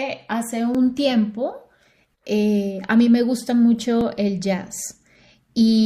que hace un tiempo Eh, a mí me gusta mucho el jazz